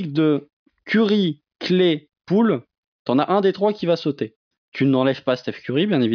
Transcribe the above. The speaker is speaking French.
de Curry, clé tu t'en as un des trois qui va sauter. Tu n'enlèves pas Steph Curry, bien